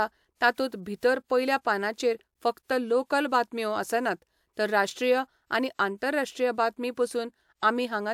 तातूंत भितर पयल्या पानांचेर फकत लाॅकल बातम्यो आसनात तर राष्ट्रीय आनी आंतरराष्ट्रीय बातमी पसून आमी हांगां